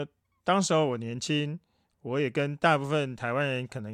当时候我年轻。我也跟大部分台湾人可能也